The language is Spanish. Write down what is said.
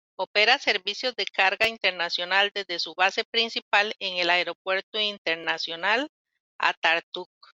Opera servicios de carga internacional desde su base principal en el Aeropuerto Internacional Atatürk.